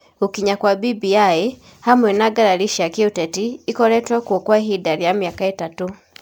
Gũkinya kwa BBI, hamwe na ngarari cia kĩũteti ikoretwo kuo kwa ihinda rĩa mĩaka ĩtatũ,